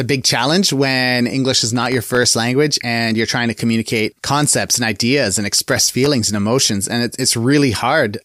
a big challenge when English is not your first language and you're trying to communicate concepts and ideas and express feelings and emotions. And it's really hard